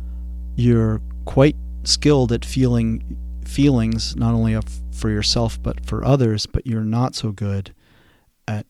you're quite skilled at feeling feelings not only for yourself but for others, but you're not so good at